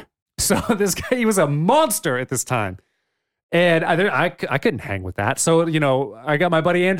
So this guy he was a monster at this time. And I, I, I, couldn't hang with that. So, you know, I got my buddy Andrew